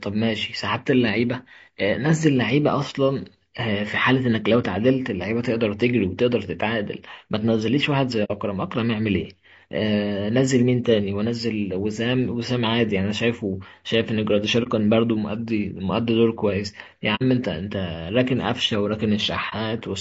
طب ماشي سحبت اللعيبه اه نزل لعيبه اصلا اه في حاله انك لو تعادلت اللعيبه تقدر تجري وتقدر تتعادل ما تنزليش واحد زي اكرم اكرم يعمل ايه اه نزل مين تاني ونزل وسام وسام عادي انا شايفه شايف ان جراديشار كان برضو مؤدي مؤدي دور كويس يا عم انت انت راكن قفشه وراكن الشحات